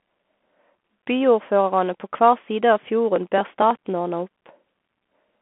Byordførarane på kvar side av fjorden ber staten ordna opp.